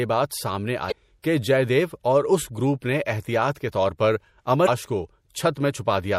بات سامنے آئی کہ جے دیو اور اس گروپ نے احتیاط کے طور پر امر لاش کو چھت میں چھپا دیا